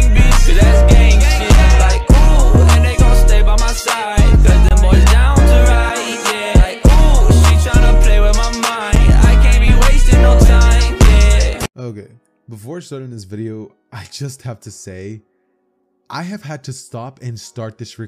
Before starting this video, I just have to say, I have had to stop and start this